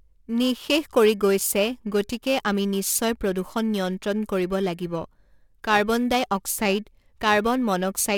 নিঃশেষ কৰি গৈছে গতিকে আমি নিশ্চয় প্ৰদূষণ নিয়ন্ত্ৰণ কৰিব লাগিব কাৰ্বন ডাই অক্সাইড কাৰ্বন মন'ক্সাইডৰ